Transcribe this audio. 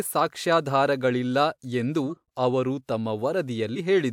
ಸಾಕ್ಷ್ಯಾಧಾರಗಳಿಲ್ಲ" ಎಂದು ಅವರು ತಮ್ಮ ವರದಿಯಲ್ಲಿ